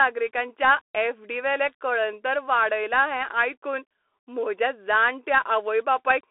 नागरिकांच्या ऍफ.डी.वेलें कळंतर वाडयला हें आयकून म्हज्या जाण्ट्या आवय बापायक